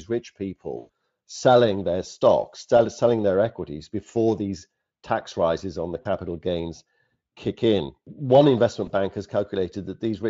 rich people selling their stocks, sell, selling their equities before these tax rises on the capital gains kick in. One investment bank has calculated that these